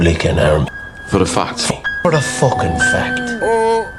Army. For the fact? For the fucking fact.